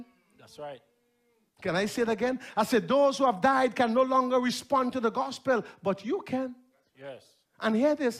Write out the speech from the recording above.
That's right. Can I say it again? I said, Those who have died can no longer respond to the gospel, but you can. Yes. And hear this,